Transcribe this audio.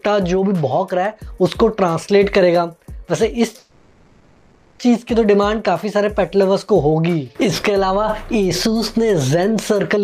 कुत्ता जो भी भौंक रहा है उसको ट्रांसलेट करेगा वैसे इस चीज़ की तो डिमांड काफ़ी सारे पेट लवर्स को होगी इसके अलावा एसूस ने जेन सर्कल